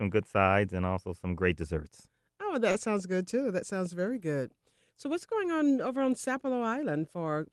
some good sides, and also some great desserts. Oh, that sounds good too. That sounds very good. So what's going on over on Sapelo Island for,